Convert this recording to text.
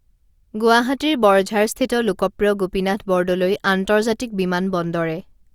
গুৱাহাটীৰ বৰঝাৰস্থিৰ লোকপ্ৰিয় গোপীনাথ বৰদলৈ আন্তৰ্জাতিক বিমান বন্দৰে